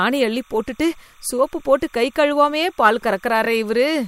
சாணி அள்ளிப்போட்டுட்டு சோப்பு போட்டு கை கழுவாமயே பால் கறக்கறாரே இவரு.